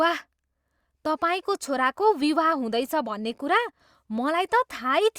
वाह! तपाईँको छोराको विवाह हुँदैछ भन्ने कुरा मलाई त थाहै